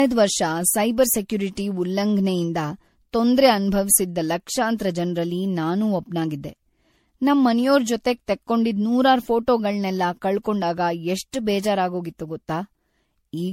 ಕಳೆದ್ವರ್ಷ cyber security ಉಲ್ಲಂಘ್ನೆಯಿಂದ ತೊಂದ್ರೆ ಅನುಭವ್ಸಿದ್ದ ಲಕ್ಷಾಂತ್ರ ಜನ್ರಲ್ಲಿ ನಾನೂ ಒಬ್ನಾಗಿದ್ದೆ, ನಮ್‌ ಮನೆಯೋರ್‌ ಜೊತೆಗ್ ತೆಕ್ಕೊಂಡಿದ್‌ ನೂರಾರ್‌ ಫೋಟೋಗಳ್ನೆಲ್ಲ ಕಳ್ಕೊಂಡಾಗ ಎಷ್ಟ್‌ ಬೇಜಾರಾಗೋಗಿತ್ತು ಗೊತ್ತಾ, ಈಗ್‌